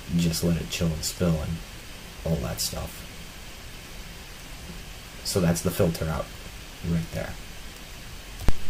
just let it chill and spill and all that stuff. So that's the filter out right there.